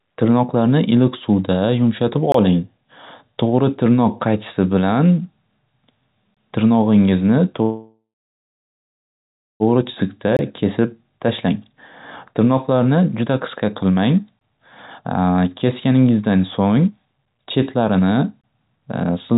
Tirnoqlarni iliq suvda yumshatib oling to'g'ri tirnoq qaychisi bilan tirnog'ingizni to'g'ri chiziqda kesib tashlang. Tirnoqlarni juda qisqa qilmang kesganingizdan so'ng chetlarini